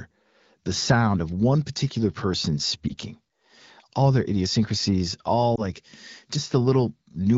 the sound of one particular person speaking. All their idiosyncrasies, all like just the little